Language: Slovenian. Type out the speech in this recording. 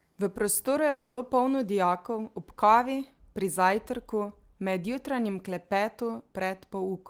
V prostoru polno dijakov, ob kavi, pri zajtrku, med jutranjim klepetu pred poukom.